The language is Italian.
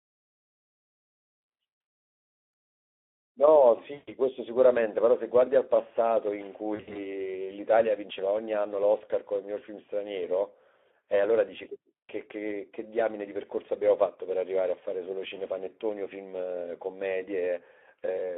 No, sì, questo sicuramente, però se guardi al passato in cui l'Italia vinceva ogni anno l'Oscar come miglior film straniero, e allora dici che, che- che- che diamine di percorso abbiamo fatto per arrivare a fare solo cinepanettoni o film eh, commedie eh,